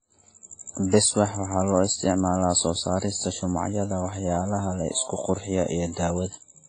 Beeswax waxaa loo isticmaalaa soo saarista shumacyada, waxyaalaha la isku qurxiyo, iyo daawada.